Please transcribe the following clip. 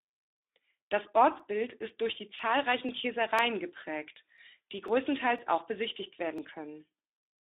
Das Ortsbild ist durch die zahlreichen Käsereien geprägt, die größtenteils auch besichtigt werden können.